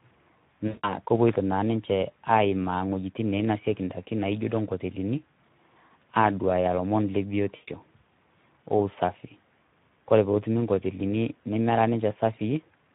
, naa kepuoita naa ninche aimaa iwuetin naa nainasieki indaiki naijo sii inkoteleni, aduaaya ilomon le biotiisho o usafii, kore pee etumi inkotelini neemera ninche safiin,